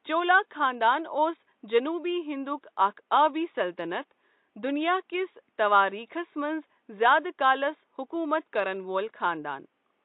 چولا خاندان اوس جنوبی ہِندُك اكھ آبی سلطنت، دُنِیاہ كِس تواریخس منز زیادٕ كالس حُكومت كرن وول خاندان ۔